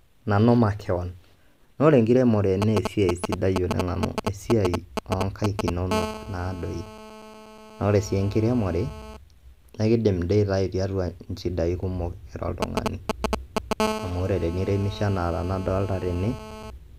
nanu makeon naa ore enkiremore nee esiai sidai oleng' amu esiai oo nkaek inonok naadoi. Naa ore sii enkiremore naa kiindim dii aitayu tiatua nchidai kumok ira oltung'ani amu ore teniremisho enaa tenaadolta tene